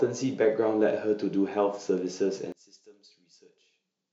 background led her to do health services and systems research